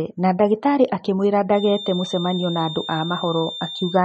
na ndagĩtari akĩmwĩra ndageete mũcemanio na andũ a mohoro, akĩuga